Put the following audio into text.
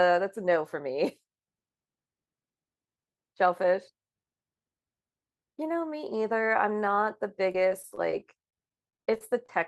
a that's a no for me. Shellfish? You know, me either. I'm not the biggest, like, it's the texture,